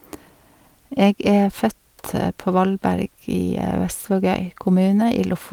Jeg er født på Valberg i Vestvågøy kommune i